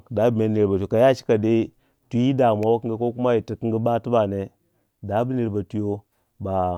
dabu mer ner ba twiyo ka yo chika twi twi damuwa wu kange kokuma yirtu kangi ba tibak ne dabu ner ba